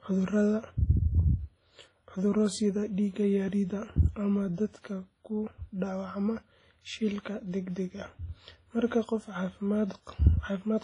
cudurro sida dhiig-yarida ama dadka ku dhaawacma shilalka degdegga ah. Marka qof caafimaad